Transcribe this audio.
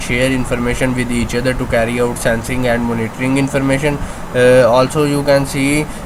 share information with each other to carry out sensing and monitoring information uh, also you can see uh,